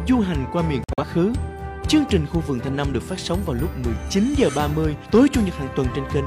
du hành qua miền khứ. Chương trình Khu vườn Thanh Năm được phát sóng vào lúc 19 h 30 tối Chủ nhật hàng tuần trên kênh